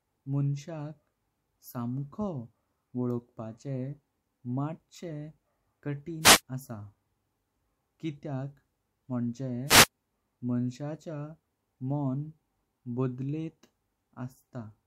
मोंशाक शामखो वोलोखपाचे मथ्शे कत्तिन आसा। कित्याक मोंचेन मोंसाच्या मों बोदल्येह अश्ता।